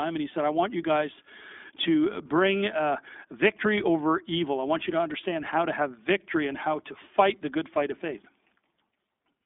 time. And he said, I want you guys to bring uh, victory over evil. I want you to understand how to have victory and how to fight the good fight of faith.